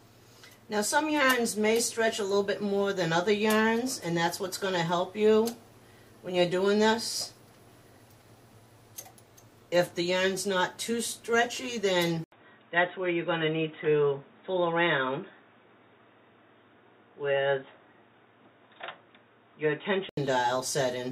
Now some yarns may stretch a little bit more than other yarns and that's what's going to help you when you're doing this. If the yarn's not too stretchy, then that's where you're going to need to fool around with your tension dial set in